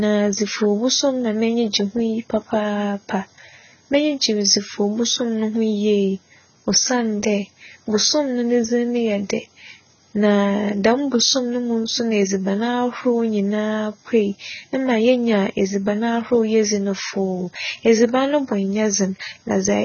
nyinaa dzifuu bosoom na m'enyi gye ho yie papaapa. M'enyi gye dzifuu bosoom no ho yie osiandɛ bosoom no ne dzin no yɛ dɛ naa dɛm bosom no mu so na edziban ahrow nyinaa puei mma yenya edziban ahorow yedzi no foo. Edziban no bo nnyɛ dzen na dza